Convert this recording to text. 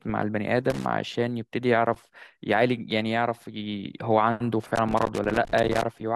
مع البني ادم عشان يبتدي يعرف يعالج يعني يعرف ي... هو عنده فعلا مرض ولا لا يعرف